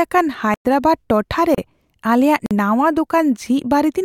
ᱟᱠᱟᱱ ᱦᱟᱭᱫᱨᱟᱵᱟᱫᱽ ᱴᱚᱴᱷᱟᱨᱮ ᱟᱞᱮᱭᱟᱜ ᱱᱟᱶᱟ ᱫᱳᱠᱟᱱ ᱡᱷᱤᱡ ᱵᱟᱨᱮᱛᱤᱧ